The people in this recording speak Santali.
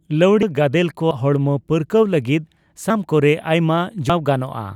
ᱞᱟᱹᱣᱲᱤᱭᱟᱹ ᱜᱟᱫᱮᱞ ᱠᱚᱣᱟᱜ ᱦᱚᱲᱢᱚ ᱯᱟᱹᱨᱠᱟᱹᱣ ᱞᱟᱹᱜᱤᱫ ᱥᱟᱢᱟᱱ ᱠᱚᱨᱮ ᱟᱭᱢᱟ ᱡᱚᱲᱟᱣ ᱜᱟᱱᱚᱜᱼᱟ